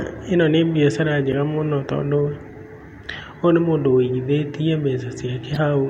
ĩno nĩ biacara njega mũno tondũ, ũyũ nĩ mũndũ ũigithĩtie mbeca ciake hau,